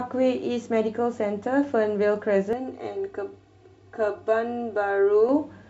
Parkway East Medical Centre Fernvale Crescent and Kebun Baru